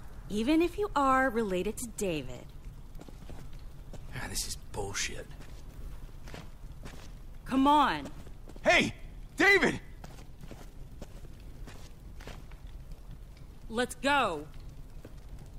even if you are related to David. Ah, this is bullshit. Come on. Hey, David! Let's go.